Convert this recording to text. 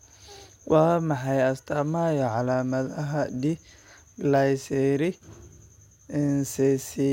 Waa maxay astamaha iyo calaamadaha D glycericacidemiga?